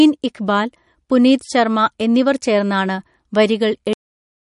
ഇഖ്ബാൽ, പുനീത് ശർമ എന്നിവർ ചേർന്നാണ് വരികൾ